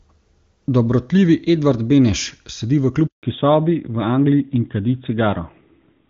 Dobrotljivi Edvard Beneš sedi v klubski sobi, v Angliji, in kadi cigaro.